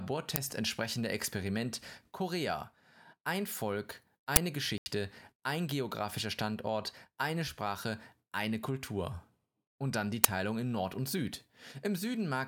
Labortest entsprechende Experiment Korea. Ein Volk, eine Geschichte, ein geografischer Standort, eine Sprache, eine Kultur. Und dann die Teilung in Nord und Süd. Im Süden